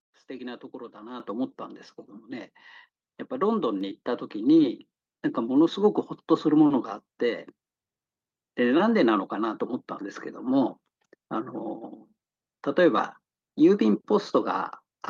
素敵なところだなと思ったんですけどもね、やっぱロンドンに行った時に、なんかものすごくほっとするものがあって、で、なんでなのかなと思ったんですけども、あの、例えば、郵便ポストが